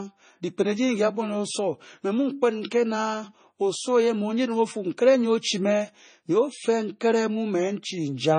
dyi kpen eji ndyi ke abwo nyi osowo Me mu n-kpen n ke na osowo oyen mu o-nyit ng o-Fu nkere nyi o-chi nkere nyi o-chi me nyi o-Fe nkere mu me n-chi n-ja